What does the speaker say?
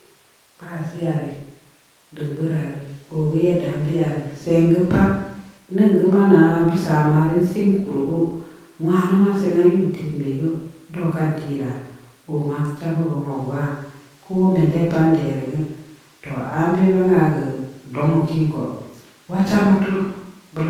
Leungkpassi aah ree. leuggeuraa rii, oo gu yedd ndaa nbeyaa rii, seng geu pat, ning gu maa naa bissi nyama ree, sign nkurui geu, nwanu maa seng aah nyiw tip be rii, ndau kan tirraa, oo maa chamba beu wogu baa, koo maan de pat nde rri geu toh! Aah nbe bangyaa geu dongnhu kin ko, wad chamba tuu ruu, beu